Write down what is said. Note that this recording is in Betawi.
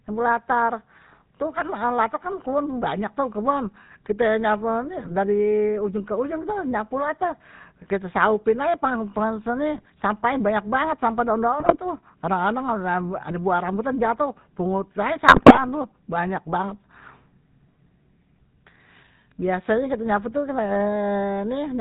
nyapu latar, latar kan kebon banyak tuh kebon kite nyapu dari ujung ke ujung tuh nyapu latar, kite saupin aje sampahnye banyak banget sampah daon daonan tuh kadang kadang ada buah rambutan jatoh pungutin aje sampah tuh banyak banget, biasenye kite nyapu,